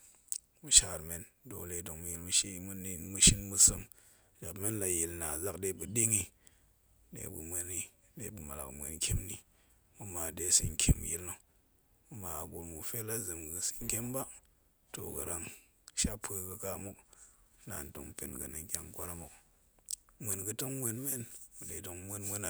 ma̱shaar men dole tong ma̱ya̱a̱l ma̱shie ma̱nin, ma̱ shin ma̱zem, jap men la ya̱a̱l na zak ɗe muop ga̱ɗin yi, ɗe muop ga̱ muen ntiem nni, kuma de santiem ga̱yil nna̱, kuma gurum ga̱fe lazem ga̱ ga̱ sa̱ntiem ba, toh ga̱rang shappue ga̱ ka muk naan tong pen ga̱ nɗa̱a̱n tyan kwaram hok, muen ga̱tong muen men, ma̱nɗe tong ma̱ muen muen